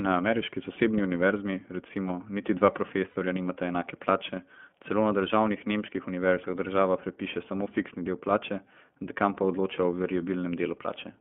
Na ameriški zasebni univerzi, recimo, niti dva profesorja nimata enake plače, celo na državnih nemških univerzah država predpiše samo fiksni del plače, dekan pa odloča o variabilnem delu plače.